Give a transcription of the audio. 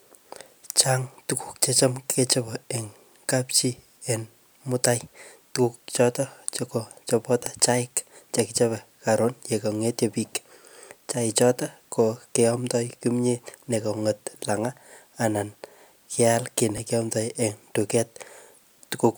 Chang tuguk chechom kechobe en kapchi en mutai, tuguk choton cheboto chaik chekichobe karun yekong'etyo biik, chaik choton ko kiomto kimyet negong'et lang'at anan keal kii nekiomto en tuget, tuguk